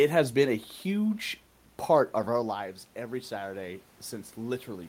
it has been a huge part of our lives every Saturday since literally